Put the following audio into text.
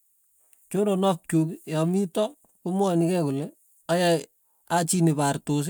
Choronok chuk ya mito komwaeni kei kole ayae achii nepartos